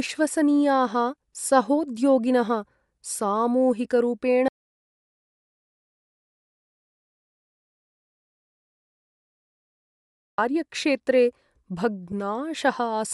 विश्वसनीयाः सहोद्योगिनः सामूहिकरूपेण कार्यक्षेत्रे भग्नाशः आसम्।